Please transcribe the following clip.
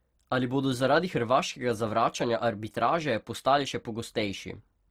Ali bodo zaradi hrvaškega zavračanja arbitraže postali še pogostejši?